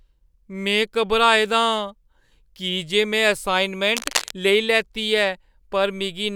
में घबराए दा आं की जे में असाइनमैंट लेई लैती ऐ पर मिगी